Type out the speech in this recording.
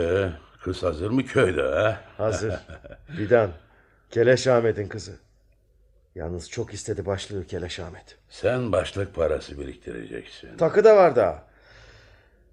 Ee, kız hazır mı köyde ha? Hazır. Fidan. Keleş Ahmet'in kızı. Yalnız çok istedi başlığı Keleş Ahmet. Sen başlık parası biriktireceksin. Takı da var daha.